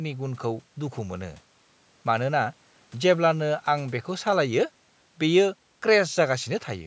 गुनखौ दुखु मोनो, मानोना जेब्लानो आं बेखौ सालायो, बेयो क्रेश जागासिनो थायो।